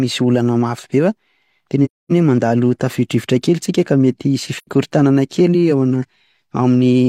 misy olana mafy be fa teneniko fotsiny hoe mandalo tafio-drivotra kely isika ka mety hisy fikorontanana kely ao anat- amin'ny